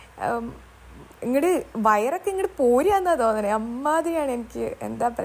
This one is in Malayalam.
ഇങ്ങോട്ട് വയറൊക്കെ ഇങ്ങോട്ട് പോരാന്നാ തോന്നണേ അമ്മാതിരിയാണ് എനിക്ക് എന്താ